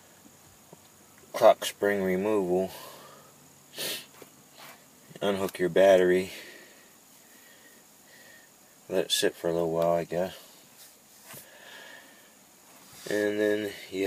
Clock spring removal. Unhook your battery. Let it sit for a little while, I guess. And then you